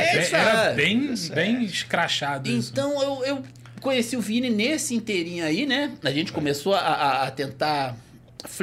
2017 era bem, era bem, bem escrachado Então isso. Eu, eu conheci o Vini nesse inteirinho aí, né? A gente começou a, a, a tentar